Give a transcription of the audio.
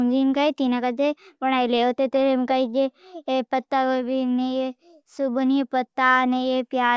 भूजी काई काजल बनाई ले जोते। तेरे का जो पत्ता भी नही ह सुबुन ही पत्ता नही है। प्याज